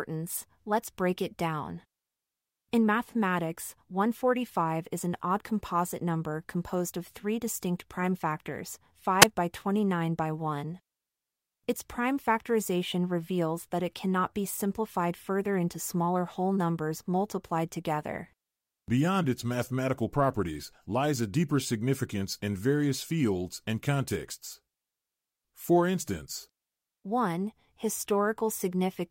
importance, let's break it down. In mathematics, 145 is an odd composite number composed of three distinct prime factors, 5 by 29 by 1. Its prime factorization reveals that it cannot be simplified further into smaller whole numbers multiplied together. Beyond its mathematical properties lies a deeper significance in various fields and contexts. For instance, 1. Historical significance